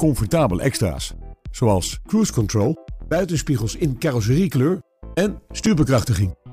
comfortabele extra's, zoals cruise control, buitenspiegels in carrosseriekleur en stuurbekrachtiging.